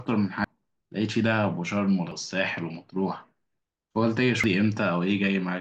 أكتر من حاجة لقيت في دهب وشرم والساحل ومطروح فقلت ايه أشوفك فاضي امتى أو ايه جاي معاك